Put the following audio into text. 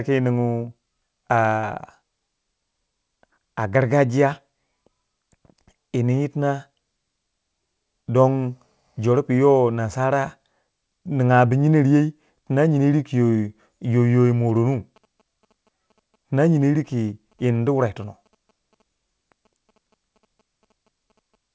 ku yiningu a a gargajiya yi nin yi tina don jor pu yo nasara ningya bu yinori yo, tina nyino yir ku yo yi yo yi morangu tina nyino yiru ku yi nindi wurei yitono.